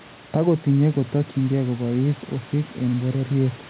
Takotinye kotokyinkee� kobois osiik en bororiet